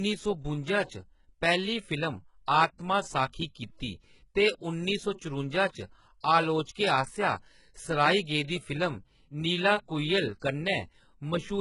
सौ बुंजा च पैह्‌ली फिल्म आत्मासाखी कीती ते उन्नी सौ चरुंजा च आलोचकें आसेआ सराही गेदी फिल्म नीलाकुयिल कन्नै मश्हूरी